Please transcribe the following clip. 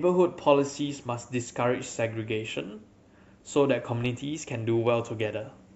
neighbourhood policies must discourage segregation so that communities can do well together